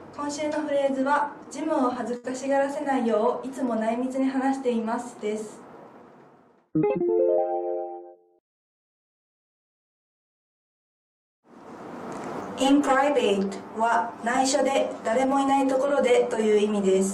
今週のフレーズはジムを恥ずかしがらせないよういつも内密に話していますです。in private は内緒で誰もいないところでという意味です。